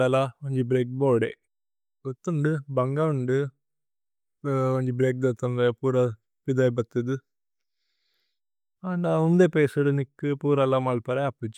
വന്ജി ബ്രേക് ബോദേ। വഥുന്ദു ബന്ഗ വന്ദു വന്ജി ബ്രേക് ദഥന ലഏ। പുര പിഥൈ ബഥുദു ഓന്ദ ഉന്ദേ। പേസുദു നികു പുര ല മലിപര അപ്പു